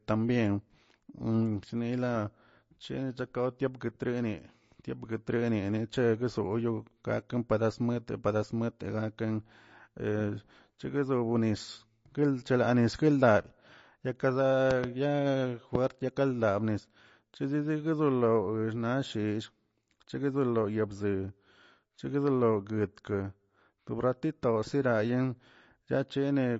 también chnela chew chakon timp ketre tiemp ketrenene che gzoo yoo gakan pedas muete pedas muete daa chiguigno nis kenchenale skeldaa ekadoo ya juert ya kalda bnez chegueze gdolo ernasheshzə cheguelodo yaa bzee chegolo loguetka kobratito sebrayen ya chene